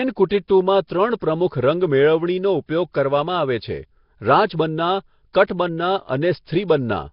તેનકુટિટ્ટુમાં ત્રણ પ્રમુખ રંગ મેળવણીનો ઉપયોગ કરવામાં આવે છેઃ રાજબન્ના, કટબન્ના અને સ્થ્રીબન્ના.